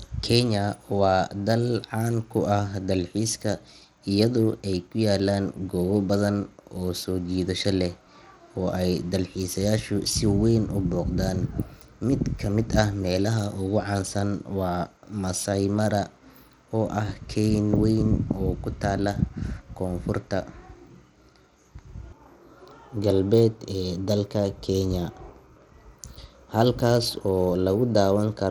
Kenya waa dal caan ku ah dalxiiska iyadoo ay ku yaallaan goobo badan oo soo jiidasho leh oo ay dalxiisayaashu si weyn u booqdaan. Mid ka mid ah meelaha ugu caansan waa Maasai Mara, oo ah keyn weyn oo ku taalla koonfurta galbeed ee dalka, halkaasoo lagu daawan